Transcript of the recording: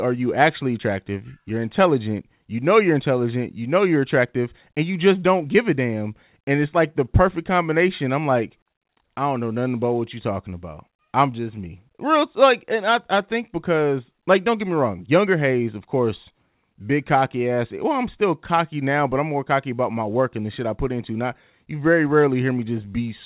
are you actually attractive, you're intelligent." you know you're intelligent, you know you're attractive, and you just don't give a damn. And it's like the perfect combination. I'm like, I don't know nothing about what you're talking about. I'm just me. Real like, and I, I think because like, don't get me wrong, younger Haize, of course, big cocky ass. Well, I'm still cocky now, but I'm more cocky about my work and the shit I put into. Not you very rarely hear me just be